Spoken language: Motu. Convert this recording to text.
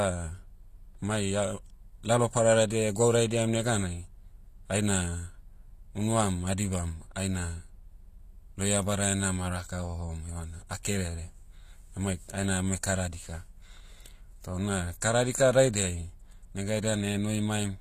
hereva, mai ao- lalo pararadia gwauraidiam neganai, aina, unuam adibam aina, lohiabada enam ah raka ohom evana ah kerere. Emai- aina ame kara dika. Toh una kara dika daidiai, nega haidia na noimaim,